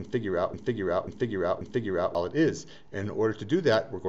solid is. And in order to do that, we're